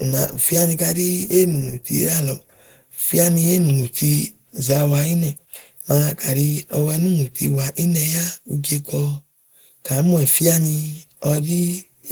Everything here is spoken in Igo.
ù nà mi fía ni káɖí éè nùŋòti ɖíàlɔɔ ù fía ni éènùŋòti zàa wa ínɛ̀ɛ, màa kàɖi ɔwɛ núùŋòti wàa ínɛ ya ùú je kɔ kàá muwɛ fíá ni ɔwɛ ɖí